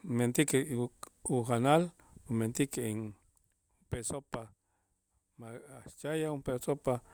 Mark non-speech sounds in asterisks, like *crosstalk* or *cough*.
mentikej u- ujanal umentik *hesitation* junp'ee sopa *unintelligible* aj chaya junp'ee sopa